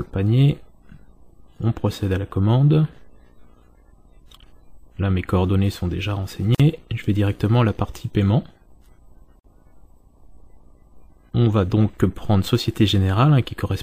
le panier, on procède à la commande. Là, mes coordonnées sont déjà renseignées, je vais directement à la partie paiement on va donc prendre Société Générale, hein, qui